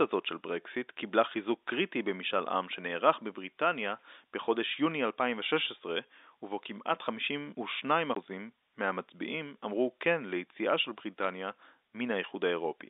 הזאת של ברקסיט קיבלה חיזוק קריטי במשאל עם שנערך בבריטניה בחודש יוני 2016, ובו כמעט 52% מהמצביעים אמרו כן ליציאה של בריטניה מן האיחוד האירופי.